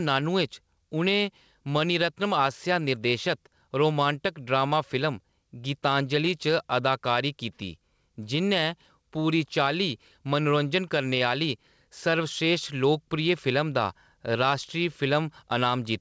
नान्नुएं च, उʼनें मणिरत्नम आसेआ निर्देशत रोमांटक ड्रामा फिल्म गीतांजलि च अदाकारी कीती, जिʼन्नै पूरी चाल्ली मनोरंजन करने आह्‌‌‌ली सर्वस्रेश्ठ लोकप्रिय फिल्म दा राश्ट्री फिल्म अनाम